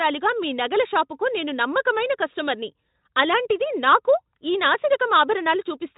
మీ నగల షాపుకి నేను నమ్మకమైన కష్టమర్ని, అలాంటిది నాకు ఈ నాసిరకం ఆభరణాలు చూపిస్తారా?